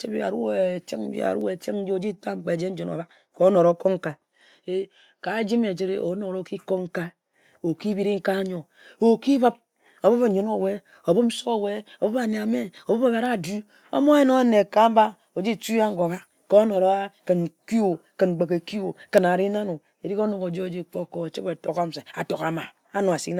a-jǝme-ueh a-ru-nfa a-ru-nfa, a-kǝn yee a-ru-we, se ono ra oko nkae. Eh ka eji-e-jere, o-bu onora o-ko nkae, o-ki bhiri nkae a-yor. O-ki beb, o-beb nyen-owe, o-beb nse-o-we, o-beb anne-a-meh, o-beb e-bhat a-du. O-mo-yen-o-yen nne ka-mba, oji tuo-ye a-gor o-bhag, kǝn nkuie-o, kǝn mgbe-eh-ki-o, kǝn a-ri-nno, erig ekpo-si, o-chibe o-tok se a-tor-ga-ma. A-no asik